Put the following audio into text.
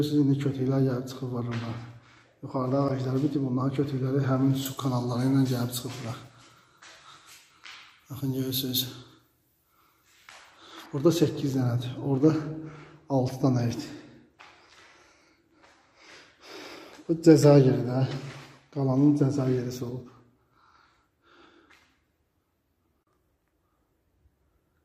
görürsünüz, indi kötüklər gəlib çıxıb var orada. Yuxarıda ağaclar bitir, bunların kötükləri həmin su kanalları ilə gəlib çıxıb bura. Baxın, görürsünüz. Burada 8 dənədir. Orada 6 dənə idi. Bu Cəzayirdə, qalanın Cəzayirisi olub.